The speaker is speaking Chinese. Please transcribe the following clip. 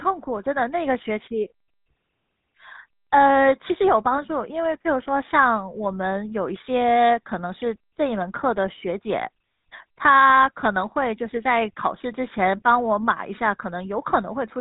痛苦，真的那个学期。呃，其实有帮助，因为譬如说，像我们有一些可能是这一门课的学姐，她可能会就是在考试之前帮我码一下可能有可能会出